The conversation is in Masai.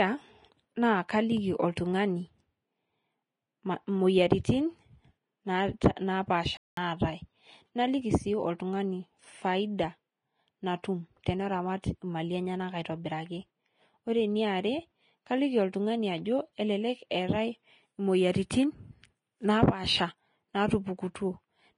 naa kaliiki oltung'ani moyiaritin naapasha naatai. Naliiki sii oltung'ana faida natuum teneramaat maali enyanak aitobiraki. Ore ne aare kaliiki oltung'ani ajoo elelek neetai moyiaritin napaasha natupukutu.